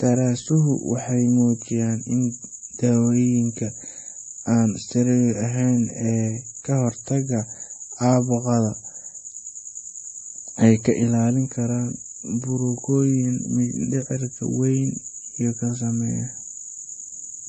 Daraasaduhu waxay muujiyeen in dawooyinka aan steroid ahayn ee ka hortagga caabuqa (NSAIDs) ay ka ilaalin karaan burooyinka mindhicirka weyn inay sameysmaan.